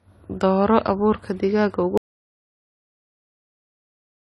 Dooro abuurka digaaga ugu